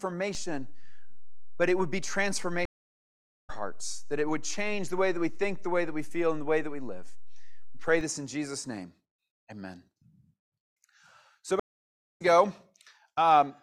information, but it would be transformation hearts. That it would change the way that we think, the way that we feel, and the way that we live. We pray this in Jesus' name. Amen. So, ago, um,